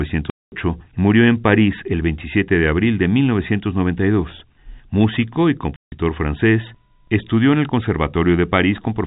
1908 murió en París el 27 de abril de 1992. Músico y compositor francés, estudió en el Conservatorio de París con